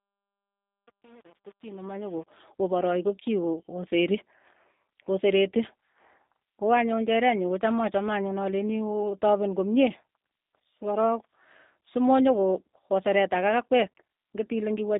netinye konyit ne ngoit kopchii nyo koiis kopchi ne ma nyoko ko parai ko- koseri ko sereeti, ko anyun chereet nyu ko cham achame anyun alechini oo- otapen komye si ko rook so mo nyo ko ko seretaak ak akwek, nge tile ngiwa